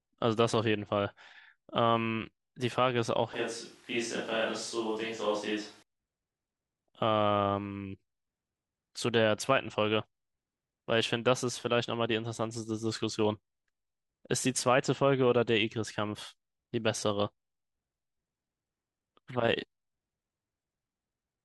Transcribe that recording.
Also das auf jeden Fall. Ähm, die Frage ist auch jetzt, wie es im Verhältnis zu Dings aussieht. Ähm, zu der zweiten Folge. Weil ich finde, das ist vielleicht nochmal die interessanteste Diskussion. Ist die zweite Folge oder der Igris-Kampf die bessere? Weil,